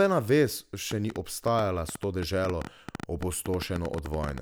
Nobena vez še ni obstajala s to deželo, opustošeno od vojne.